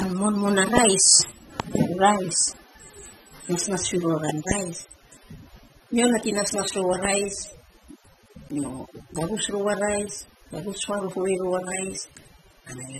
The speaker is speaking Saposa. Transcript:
monmon a rais, nasnas fi ro ran rais, nyo nating nasnas ror a rais nyo garus rou a rais, garus faarof ovei rou a rais ana nyo